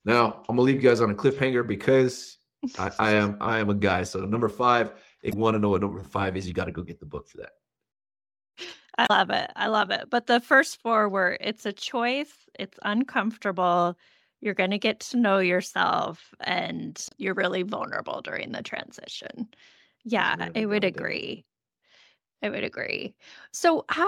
Now, I'm gonna leave you guys on a cliffhanger because I, I am I am a guy. So number five, if want to know what number five is, you gotta go get the book for that. I love it. I love it. But the first four were it's a choice, it's uncomfortable, you're going to get to know yourself, and you're really vulnerable during the transition. Yeah, I would agree. I would agree. So how